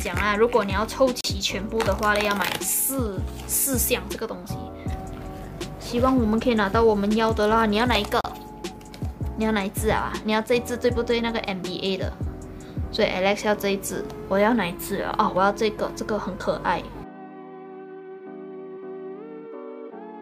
讲啊，如果你要凑齐全部的话，呢，要买四四箱这个东西。希望我们可以拿到我们要的啦。你要哪一个？你要哪一只啊？你要这一只对不对？那个 MBA 的。所以 Alex 要这一只，我要哪一只啊？哦，我要这个，这个很可爱。